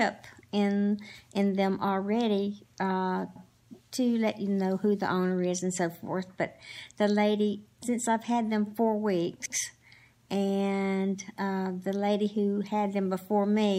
in in them already uh, to let you know who the owner is and so forth. But the lady, since I've had them four weeks, and uh, the lady who had them before me